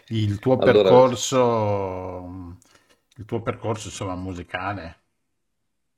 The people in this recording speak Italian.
il tuo allora, percorso, il tuo percorso insomma, musicale.